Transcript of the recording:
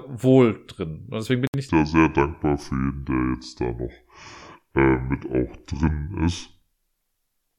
wohl drin. Und deswegen bin ich da sehr dankbar für jeden, der jetzt da noch äh, mit auch drin ist.